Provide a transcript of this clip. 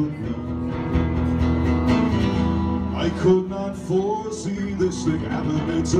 beneath I could not foresee this thing happening to